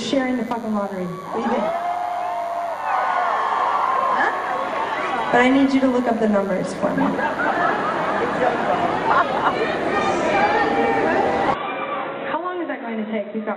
sharing the fucking lottery. What do you think? But I need you to look up the numbers for me. How long is that going to take? he has got